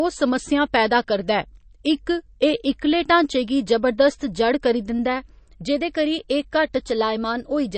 समस्यां पैदा करदा ऐ इक, एह्‌‌ इक्कले ढांचे गी जबरदस्त जड़ करी दिंदा ऐ, जेह्‌‌‌दे करी एह्‌‌ घट्ट चलाएमान होई